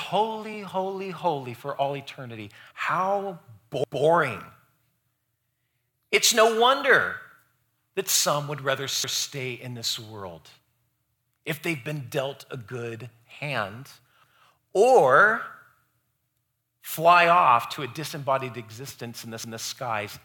holy, holy, holy for all eternity. How boring. It's no wonder that some would rather stay in this world if they've been dealt a good hand or fly off to a disembodied existence in the skies